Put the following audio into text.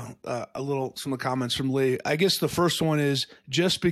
a little some of the comments from Lee. I guess the first one is just